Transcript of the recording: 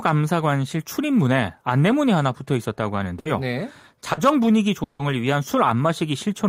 청무감사관실 출입문에 안내문이 하나 붙어 있었다고 하는데요. 네. 자정 분위기 조성을 위한 술 안 마시기 실천